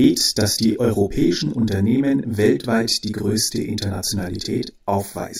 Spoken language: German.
steht, dass die europäischen Unternehmen weltweit die größte Internationalität aufweisen.